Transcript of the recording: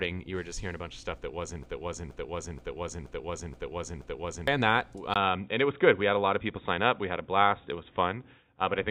you were just hearing a bunch of stuff that wasn't ran that, um, and it was good. We had a lot of people sign up. We had a blast. It was fun, uh, but I think